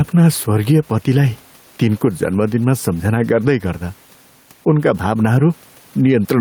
आफ्ना स्वर्गीय पतिलाई तिनको जन्मदिनमा सम्झना गर्दै गर्दा उनका भावनाहरू नियन्त्रणबाट